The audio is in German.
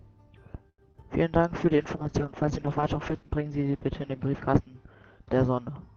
Vielen Dank für die Information. Falls Sie noch weitere finden, bringen Sie die bitte in den Briefkasten der Sonne.